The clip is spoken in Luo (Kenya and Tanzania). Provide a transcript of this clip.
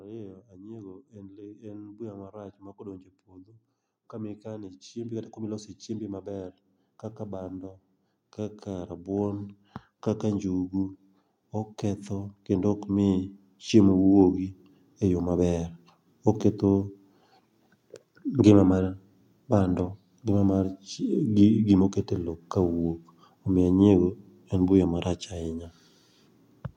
ariyo, anyiego en buya marach ma kodonjo e puodho kama ikane chiembi kata kama ilose chiembi maber kaka bando, kaka rabuon, kaka njugu, oketho kendo ok mi chiemo wuogi e yo maber. Oketho ngima mar bando, ngima mar gimoket e lowo kawuok. Omiyo onyiego en buya marach ahinya.